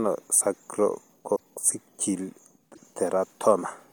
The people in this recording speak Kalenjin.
sacrococcygeal teratoma ?